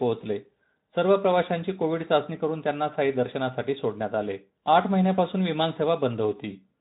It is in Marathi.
पोहोचले सर्व प्रवाशांची कोविड चाचणी करून त्यांना साई दर्शनासाठी सोडण्यात आले आठ महिन्यापासून विमानसेवा बंद होती